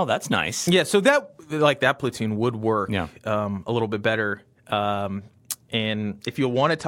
that's nice. Yeah, so that like that platoon would work yeah. um, a little bit better. Um, and if you want to